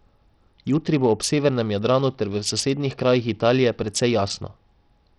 Jutri bo ob severnem Jadranu ter v sosednjih krajih Italije precej jasno.